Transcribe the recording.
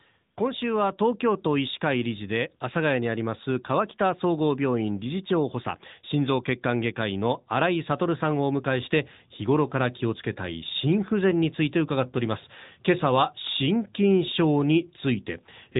今週は東京都医師会理事で阿佐ヶ谷にあります川北総合病院理事長補佐心臓血管外科医の新井悟さんをお迎えして日頃から気をつけたい心不全について伺っております今朝は心筋症について、